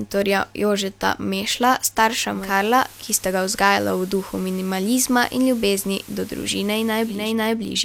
mentorja Jožeta Mešla, starša Marijo in Karla, ki sta ga vzgajala v duhu minimalizma in ljubezni do družine in najbližjih.